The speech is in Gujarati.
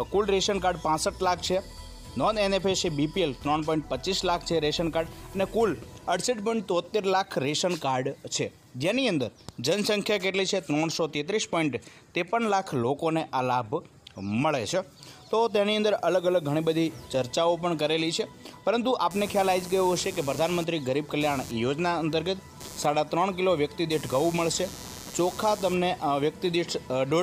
કુલ રેશન કાર્ડ પાસઠ લાખ છે નોન એનએફએસ બીપીએલ ત્રણ પોઈન્ટ પચીસ લાખ છે રેશન કાર્ડ અને કુલ અડસઠ પોઈન્ટ તોતેર લાખ રેશન કાર્ડ છે જેની અંદર જનસંખ્યા કેટલી છે ત્રણસો તેત્રીસ પોઈન્ટ ત્રેપન લાખ લોકોને આ લાભ મળે છે તો તેની અંદર અલગ અલગ ઘણી બધી ચર્ચાઓ પણ કરેલી છે પરંતુ આપને ખ્યાલ આવી જ ગયો હશે કે પ્રધાનમંત્રી ગરીબ કલ્યાણ યોજના અંતર્ગત સાડા ત્રણ કિલો વ્યક્તિ દીઠ ઘઉં મળશે ચોખા તમને વ્યક્તિ દીઠ દોઢ